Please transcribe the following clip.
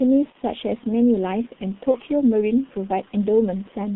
such as Manulife and Tokio marine provide endowment plans